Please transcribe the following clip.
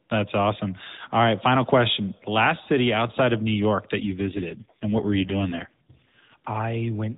That's awesome. All right, final question. Last city outside of New York that you visited, and what were you doing there? I went